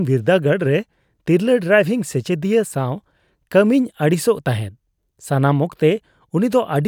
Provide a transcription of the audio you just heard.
ᱵᱤᱨᱫᱟᱹᱜᱟᱲ ᱨᱮ ᱛᱤᱨᱞᱟᱹ ᱰᱨᱟᱭᱵᱷᱤᱝ ᱥᱮᱪᱮᱫᱤᱭᱟᱹ ᱥᱟᱶ ᱠᱟᱹᱢᱤᱧ ᱟᱹᱲᱤᱥᱟᱜ ᱛᱟᱦᱮᱫ ᱾ ᱥᱟᱱᱟᱢ ᱚᱠᱛᱮ ᱩᱱᱤ ᱫᱚ ᱟᱹᱰᱤ